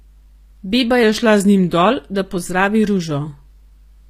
Beba je šla z njim dol, da pozdravi Ružo.